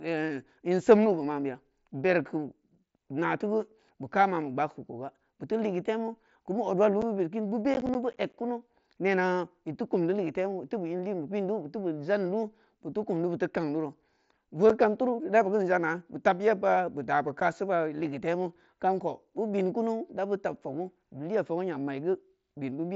a in sem nu be man beya beri keu nah teu geu kah mame gbaaku koga beu teu ligeu temu kein beu beu be kunu beu eg kunu nena beu teu kum di ligeu temu beu teu beu in lin be pindu beu teu beu jan du beu teu kang du ro voo kam turu ida beu kein jana beu tab yebba beu da beu kasi ba ligeu temu kam kou beu bin kunu da beu tab fogu beu liya foga yam mai geu bin beu biya